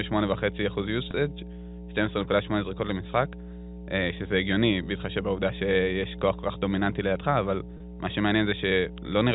אחוז יוסאג', 12.8 זריקות למשחק, אה, שזה הגיוני, בהתחשב בעובדה שיש כוח כל כך דומיננטי לידך, אבל מה שמעניין זה שלא נראה